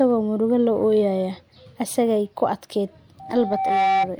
isagoo murugo la ooyaya, isagay ku adkayd," Albert ayaa yidhi."